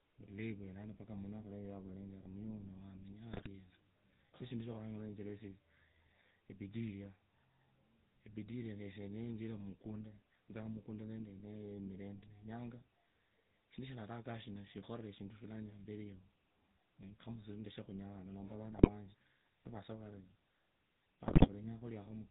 vulayi rwene mpaka omuntu nakhurechera avulenje ari muya wuna amenyanga ariena niunechera esie ebidi ilia ebidi ilia esie netsire mukunda etsitsanga mukunda neniyemire endi ndenyanga eshindu shanda vakanga shino shikhurire eshindu fulani amperi yao khamutsuri endeshe khunyakhana numba avanavanje nivasana vari papa khulenya khulikho